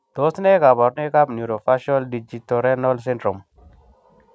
Tos nee koborunoikab Neurofaciodigitorenal syndrome?